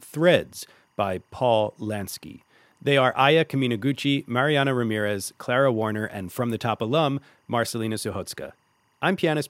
Threads by Paul Lansky. They are Aya Kaminaguchi, Mariana Ramirez, Clara Warner, and from the top alum, Marcelina Suchocka. I'm pianist